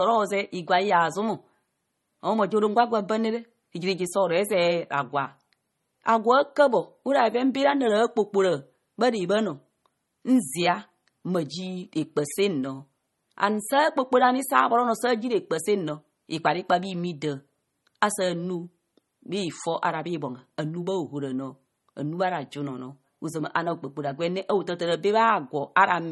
soro zep higwa bhi hazum, mmoja orom gwa gwo abane vejehoreje sore eze ragwa agwa hakabh ora bheven bere ano ava kpopora bhare bhan, nzia mmaji rekpa sen nor an sakpokporani sabhorono saji rekpa seno bhohimida asanu bhifo ara bhibhongha nor anu bha ohoranor anu bha rajunor nor ozama ana okporgwene a’otatarabe bha gwo ara ame